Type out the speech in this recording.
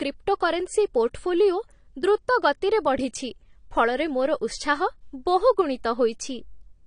Cryptocurrency portfolio ଦ୍ରୁତ ଗତିରେ ବଢ଼ିଛି, ଫଳରେ ମୋର ଉତ୍ସାହ ବହୁଗୁଣିତ ହୋଇଛି।